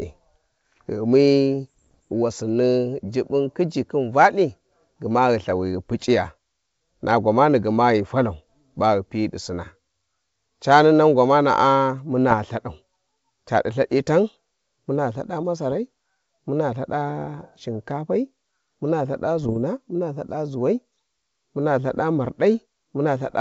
e ghi u'mi wassini jubbun khiji khin Valthi gma ghi Ithawi ghi puriya na gwaniani gma ghi talau ba ghi piyi di Sina Cani nan gwamana'a muna Ithadau Cadi lthadi tan muna Ithada masarai mura lthada Shinkafai, muna Ithada zuua, muna zuwaia muna lthada mardai muna Ithada